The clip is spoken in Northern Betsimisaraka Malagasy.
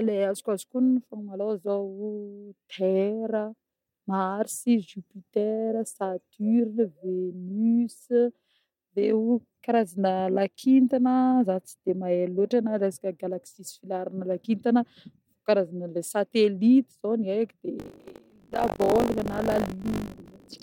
azokoazoko ognona fô malôha zô: Terre, Mars, Jupitera, Saturne, Venus, avy eo karazagna lakintagna zah tsy de mahé loatra na resaka galaxie sy filaharana lakintagna fô karazagna satelity zô ny eky de davôlagna na la lune ozy antsika.